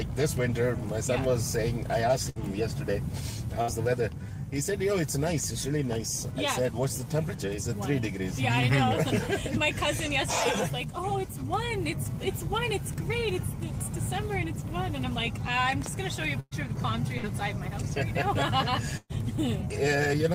like this winter my son yeah. was saying i asked him yesterday how's the weather he said, "Yo, it's nice. It's really nice." Yeah. I said, "What's the temperature?" He said, one. degrees." Yeah, I know. My cousin yesterday was like, "Oh, it's one. It's it's one. It's great. It's it's December and it's one." And I'm like, "I'm just gonna show you a picture of the palm tree outside my house right now." yeah, you